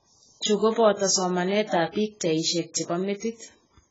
Chu koboto somanetap bichaaisiek che po metit